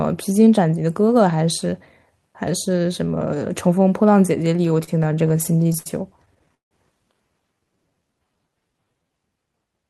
么《披荆斩棘的哥哥》，还是还是什么《乘风破浪姐姐》里，我听到这个新地球。